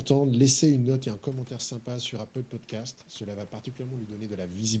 important, laissez une note et un commentaire sympa sur Apple Podcast, cela va particulièrement lui donner de la